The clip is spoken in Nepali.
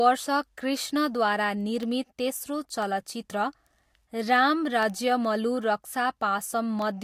वर्ष कृष्णद्वारा निर्मित तेस्रो चलचित्र राम राज्यमलू रक्षा पासम् मध्यम